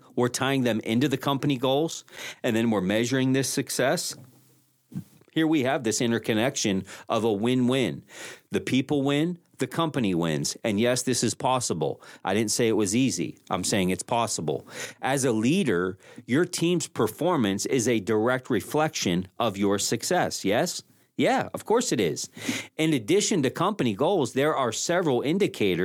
we're tying them into the company goals and then we're measuring this success. Here we have this interconnection of a win win. The people win, the company wins. And yes, this is possible. I didn't say it was easy. I'm saying it's possible. As a leader, your team's performance is a direct reflection of your success. Yes? Yeah, of course it is. In addition to company goals, there are several indicators